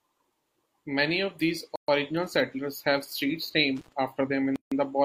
Many of these original settlers have streets named after them in the